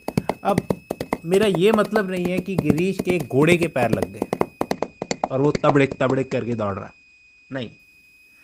अब मेरा ये मतलब नहीं है कि गिरीश के घोड़े के पैर लग गए और वो तबड़िक तबड़िक करके दौड़ रहा है नहीं